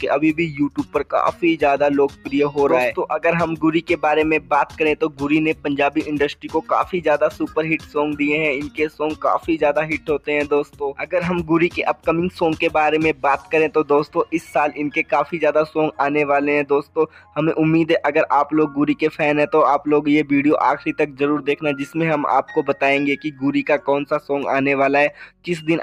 के अभी भी यूट्यूब पर काफ़ी ज़्यादा लोकप्रिय हो रहा है तो अगर हम गुरी के बारे में बात करें तो गुरी ने पंजाबी इंडस्ट्री को काफ़ी ज़्यादा सुपरहिट सॉन्ग दिए हैं इनके सॉन्ग काफ़ी ज़्यादा हिट होते हैं दोस्तों अगर हम गुरी के अपकमिंग सॉन्ग के बारे में बात करें तो दोस्तों इस साल इनके काफ़ी ज़्यादा सॉन्ग आने वाले हैं दोस्तों हमें उम्मीद है अगर आप लोग गुरी के फ़ैन हैं तो आप लोग ये वीडियो आखिरी तक ज़रूर देखना जिसमें हम आपको बताएंगे कि गुरी का कौन सा सॉन्ग आने वाला है किस दिन